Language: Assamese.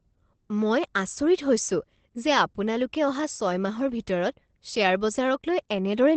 মই আচৰিত হৈছোঁ যে আপোনালোকে অহা ছয় মাহৰ ভিতৰত শ্বেয়াৰ বজাৰক লৈ এনেদৰে